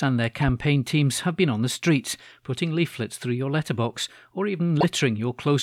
and their campaign teams have been on the streets, putting leaflets through your letterbox or even littering your close